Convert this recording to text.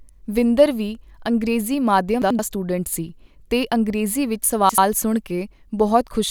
ਵਿੰਦਰ ਵੀ ਅੰਗਰੇਜੀ ਮਾਧਿਅਮ ਦਾ ਸਟੂਡੈਂਟ ਸੀ ਤੇ ਅੰਗਰੇਜੀ ਵਿੱਚ ਸਵਾਲ ਸੁਣਕੇ ਬਹੁਤ ਖੁਸ਼